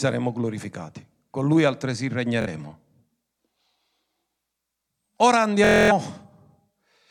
saremo glorificati, con Lui altresì regneremo. Ora andiamo,